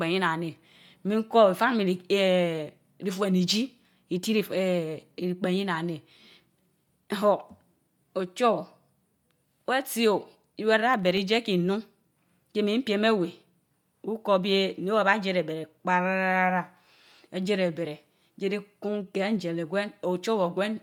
nnan neh, min kor ifamili, eenh! ifuen iji itiri ikpen nnan neh. huh! Ochowor wéh tio kéh wéh ra bereh ijien kii nnun ke min piem awèh ukor bèh weh abaa jie ébéreh paa ra rrara, ejierebereh jie kuun keh Angel ogwen, Ochowor ogwen,